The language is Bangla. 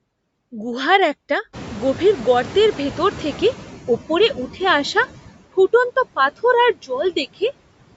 গুহার একটা গভীর গর্তের ভেতর থেকে ওপরে উঠে আসা ফুটন্ত পাথর আর জল দেখে